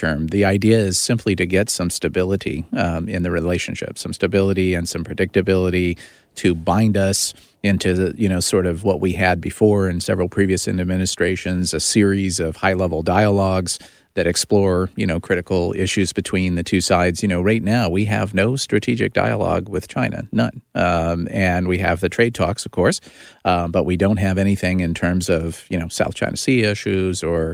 term, the idea is simply to get some stability um, in the relationship, some stability and some predictability to bind us into the, you know sort of what we had before in several previous administrations, a series of high level dialogues that explore, you know, critical issues between the two sides. You know, right now we have no strategic dialogue with China, none. Um, and we have the trade talks, of course, uh, but we don't have anything in terms of, you know, South China Sea issues or,